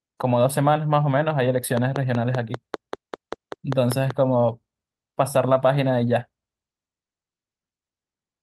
como dos semanas más o menos hay elecciones regionales aquí, entonces es como pasar la página y ya.